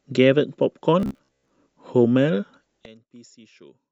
Garrett Popcorn Hormel and P C Show